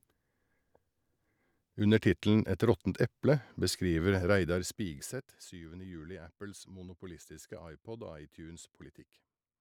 Under tittelen "Et råttent eple" beskriver Reidar Spigseth 7. juli Apples monopolistiske iPod- og iTunes-politikk.